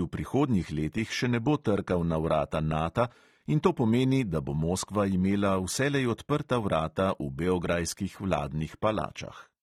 v prihodnjih letih še ne bo trkal na vrata nata in to pomeni, da bo moskva imela vselej odprta vrata v beograjskih vladnih palačah.